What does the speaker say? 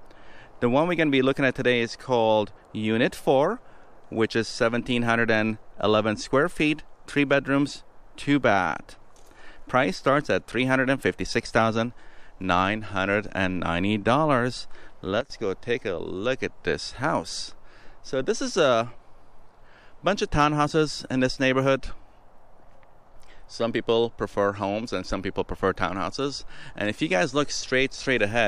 The one we're going to be looking at today is called Unit 4, which is 1711 square feet, 3 bedrooms, 2 bath. Price starts at three hundred and fifty-six thousand nine hundred and ninety Let's go take a look at this house. So this is a bunch of townhouses in this neighborhood. Some people prefer homes and some people prefer townhouses. And if you guys look straight, straight ahead,